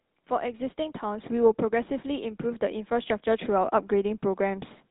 for existing towns we will progressively improve the infrastructure through our upgrading programmes